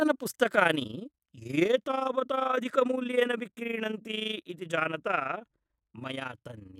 पुरातनपुस्तकानि एतावता अधिकमूल्येन विक्रीणन्ति इति जानता मया